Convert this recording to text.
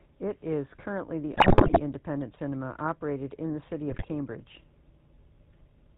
It is currently the only independent cinema operated in the city of Cambridge.